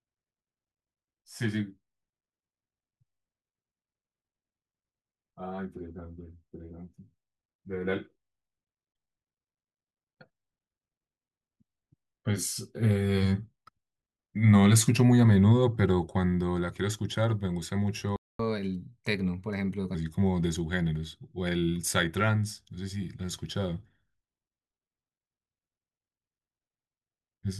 Sí, sí. Ah, interesante, interesante. De verdad, pues eh, No la escucho muy a menudo, pero cuando la quiero escuchar me gusta mucho el techno, por ejemplo, así como de subgéneros, o el psytrance, no sé si lo has escuchado. Es,